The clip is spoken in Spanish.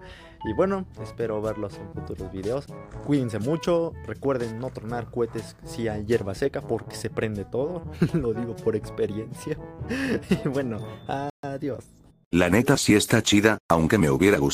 y bueno, espero verlos en futuros videos. Cuídense mucho. Recuerden no tronar cohetes si hay hierba seca porque se prende todo. Lo digo por experiencia. y bueno, adiós. La neta sí está chida, aunque me hubiera